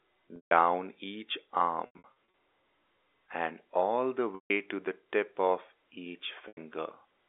down each arm, and all the way to the tip of each finger.